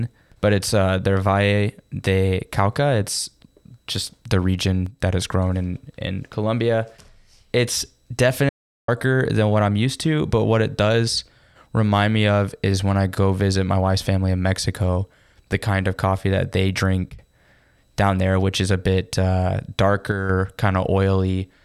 but it's uh, their Valle de Cauca. It's just the region that has grown in, in Colombia. It's definitely darker than what I'm used to, but what it does remind me of is when I go visit my wife's family in Mexico, the kind of coffee that they drink down there, which is a bit uh, darker, kind of oily,